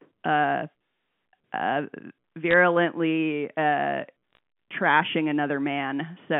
uh, uh, virulently uh, trashing another man. So